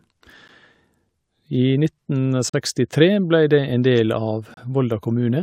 I nitten sekstitre ble det en del av Volda kommune.